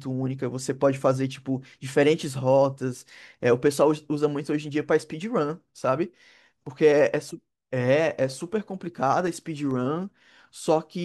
única. Você pode fazer, tipo, diferentes rotas. É, o pessoal us- usa muito hoje em dia pra speedrun, sabe? Porque é, é, su- é, é super complicada a speedrun, só que